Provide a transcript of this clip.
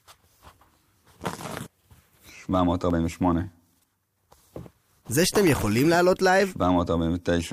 748. זה שאתם יכולים לעלות לייב, 749,